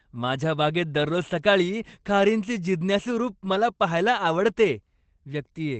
माझ्या बागेत दररोज सकाळी खारींचे जिज्ञासू रूप मला पाहायला आवडते. व्यक्ती